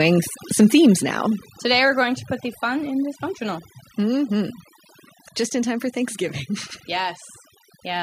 doing th- some themes now. Today we're going to put the fun in dysfunctional. Mm-hmm. Just in time for Thanksgiving. yes. Yeah.